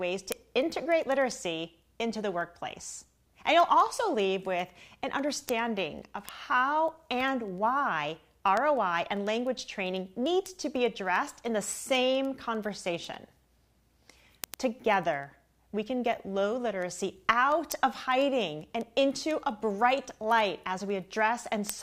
ways to integrate literacy into the workplace. And you'll also leave with an understanding of how and why ROI and language training needs to be addressed in the same conversation. Together, we can get low literacy out of hiding and into a bright light as we address and